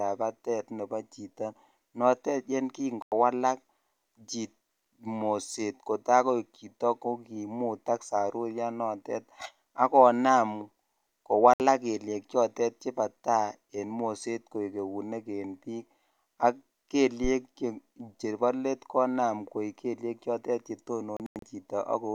ab batet nebo chito notet ne kin kowslak most kotai koik chito ko kimutak saryanoton ak konam kowalak eunik chotet chebo tai en moset koi eunik en bik ko kelnyek chbo let konam koik kelyek chotet chetonon chitob